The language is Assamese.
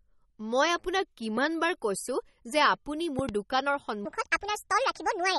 মই আপোনাক কিমানবাৰ কৈছো যে আপুনি মোৰ দোকানৰ সন্মুখত আপোনাৰ ষ্টল ৰাখিব নোৱাৰে?